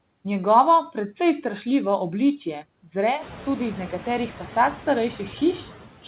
Njegovo precej strašljivo obličje zre tudi iz nekaterih fasad starejših hiš,